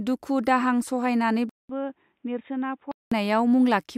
दुखु दाहां सहायनानैब्लाबो नेर्सोना फरायनायाव मुंलाखिबोबाय.